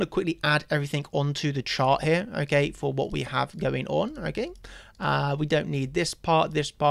to quickly add everything onto the chart here, okay, for what we have going on, okay. Uh, we don't need this part, this part,